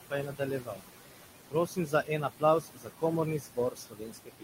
pa je nadaljeval: 'Prosim za en aplavz za komorni zbor Slovenske